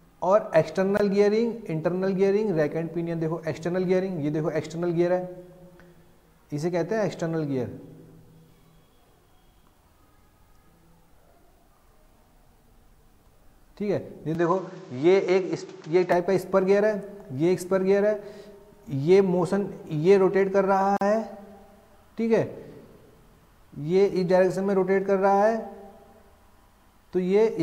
और external gearing internal gearing rack and pinion देखो external gearing ये देखो एक्सटर्नल गियर है इसे कहते हैं एक्सटर्नल गियर ठीक है ये देखो ये एक ये टाइप का स्पर गियर है ये एक स्पर गियर है ये मोशन ये रोटेट कर रहा है ठीक है ये इस डायरेक्शन में रोटेट कर रहा है तो ये